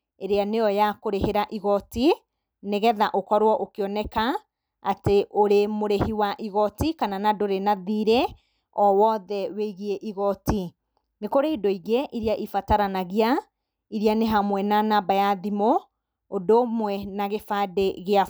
kana nĩyo ya kũrĩhĩra igoti, nĩgetha ũkorwo ũkĩoneka atĩ ũrĩ mũrĩhi wa igoti, na kana ndũrĩ na thirĩ o wothe wĩgiĩ igoti. Nĩ kũrĩ indo ingĩ irĩa ibataranagia irĩa nĩ namba ya thimũ ũndũ ũmwe na gĩbandĩ gĩa